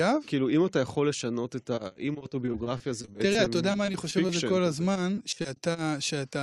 כאילו, אם אתה יכול לשנות את ה... אם אוטוביוגרפיה זה בעצם... תראה, אתה יודע מה אני חושב על זה כל הזמן? שאתה, שאתה,